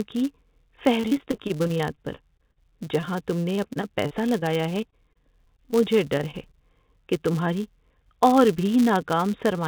کی فہرست کی بنیاد پر جہاں تم نے اپنا پیسہ لگایا ہے، مجھے ڈر ہے کہ تمہاری اور بھی ناکام سرمایہ